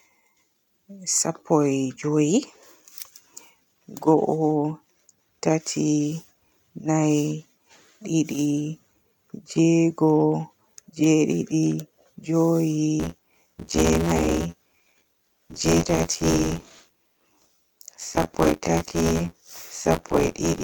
sappo e joowi. Go'o, tati, nayi, didi, jeego, jedidi, joowi, jenayi, jetati, sappo e tati, sappo e didi,